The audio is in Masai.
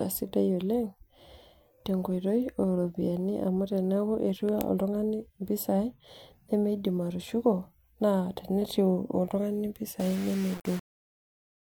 sidai oleng tenkoitoi oropiyiani amu teneaku iriwaq oltungani mpisai na indim atushuko na teneiriu mpisai.